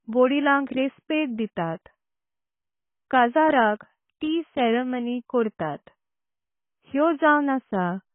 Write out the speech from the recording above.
व्हड्ढीलांक रिसपेद। दिठात काजरेक टीया सिरेमनी कर्तात। हेओ जाऊं अस